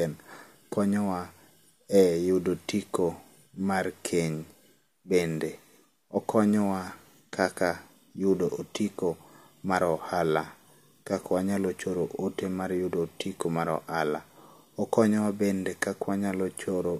konyowa eyudo otiko mar keny. Bende okonyowa eyudo otiko mar ohala, kaka wanyalo choro ote mar yudo otiko mar ohala. Okonyowa bende kaka wanyalo choro